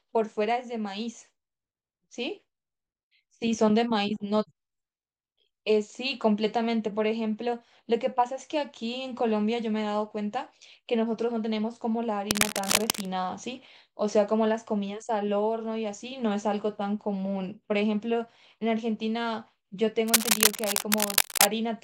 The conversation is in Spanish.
por fuera es de maíz, ¿sí? Sí, son de maíz, no Eh, sí, completamente. Por ejemplo, lo que pasa es que aquí en Colombia yo me he dado cuenta que nosotros no tenemos como la harina tan refinada, ¿sí? O sea, como las comidas al horno y así, no es algo tan común. Por ejemplo, en Argentina yo tengo entendido que hay como harina